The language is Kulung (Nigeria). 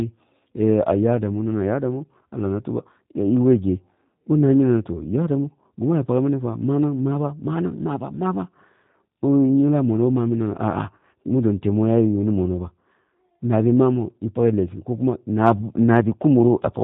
yaya adamu nana yaya adamu allah na tuba eh weh geh bon nabi na manang maba manang maba maba maba maba bon ya nyingla monoh ko mami na nana ah ah mudo ni teb ma ya yuni mono ba nabi mamo eh baghe lefi ko kuma na- nabi kumuro ah pagho